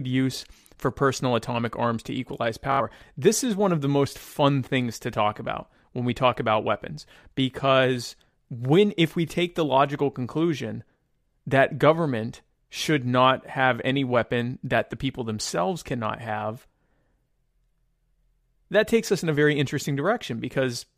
use for personal atomic arms to equalize power? This is one of the most fun things to talk about when we talk about weapons because when if we take the logical conclusion that government should not have any weapon that the people themselves cannot have, that takes us in a very interesting direction because